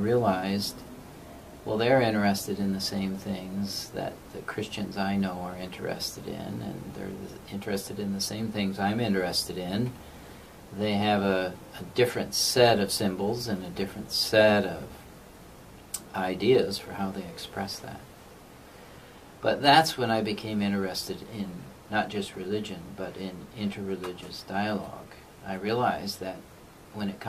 realized, well, they're interested in the same things that the Christians I know are interested in, and they're interested in the same things I'm interested in. They have a, a different set of symbols and a different set of ideas for how they express that. But that's when I became interested in not just religion, but in interreligious dialogue. I realized that when it